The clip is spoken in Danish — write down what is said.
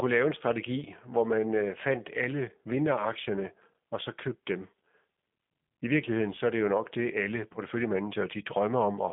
kunne lave en strategi, hvor man øh, fandt alle vinderaktierne, og så købte dem. I virkeligheden så er det jo nok det, alle porteføljemanager de drømmer om og